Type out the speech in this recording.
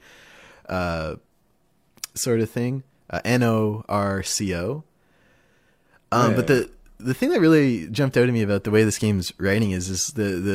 uh, sort of thing. Uh, N O R C O. Um, But the the thing that really jumped out to me about the way this game's writing is is the the